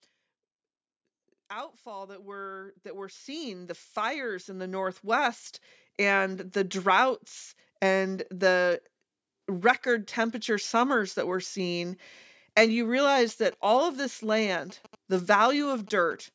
outfall that we're that we're seeing, the fires in the northwest and the droughts and the record temperature summers that we're seeing and you realize that all of this land, the value of dirt